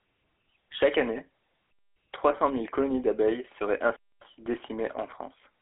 Chaque année, trois cent mille colonies d’abeilles seraient ainsi décimées en France.